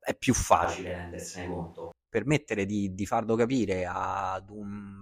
è più facile rendersene conto. Permettere di, di, farlo capire ad un